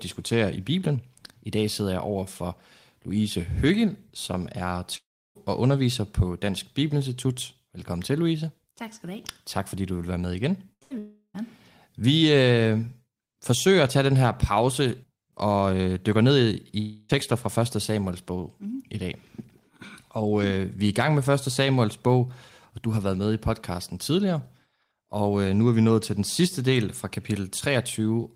diskuterer i Bibelen. I dag sidder jeg over for Louise Høgel, som er teolog og underviser på Dansk Bibelinstitut. Velkommen til, Louise. Tak skal du have. Tak fordi du vil være med igen. Det gerne. Vi øh, forsøger at tage den her pause og øh, dykker ned i tekster fra 1. Samuels bog mm-hmm. i dag. Og øh, vi er i gang med 1. Samuels bog, og du har været med i podcasten tidligere. Og øh, nu er vi nået til den sidste del fra kapitel 23